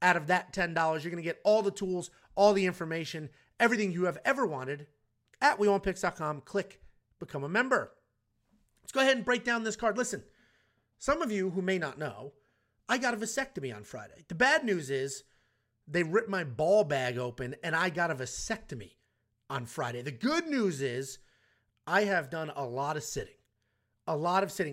out of that $10. You're going to get all the tools, all the information, everything you have ever wanted at wewantpicks.com. Click become a member. Let's go ahead and break down this card. Listen, some of you who may not know, I got a vasectomy on Friday. The bad news is they ripped my ball bag open and I got a vasectomy on Friday. The good news is I have done a lot of sitting. A lot of sitting.